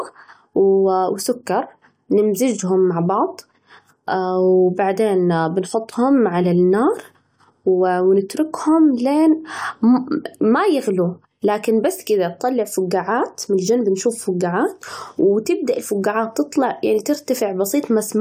وسكر، نمزجهم مع بعض، وبعدين بنحطهم على النار ونتركهم لين م ما يغلوا، لكن بس كذا تطلع فجاعات، من الجنب بنشوف فقاعات وتبدأ الفقاعات تطلع يعني ترتفع بسيط بس